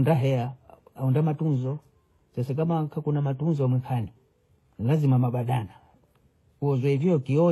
aunda heya, aunda matunzo, sasa kama hakuna matunzo amekanda ni lazima ama badana kuuzwavyo kioyo